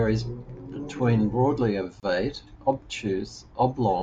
varies between broadly ovate, obtuse, oblong